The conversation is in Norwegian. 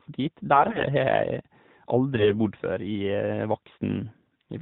For dit der er jeg har jeg aldri bodd før i voksen i